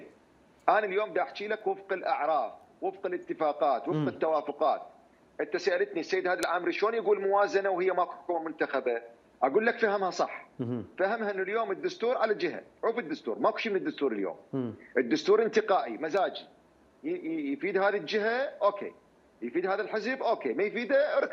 انا اليوم بدي احكي لك وفق الاعراف وفق الاتفاقات وفق التوافقات انت سالتني السيد هادي العامري شلون يقول موازنه وهي ماكو منتخبه؟ اقول لك فهمها صح فهمها انه اليوم الدستور على جهه عوف الدستور ماكو شيء من الدستور اليوم الدستور انتقائي مزاجي يفيد هذه الجهه اوكي يفيد هذا الحزب اوكي ما يفيده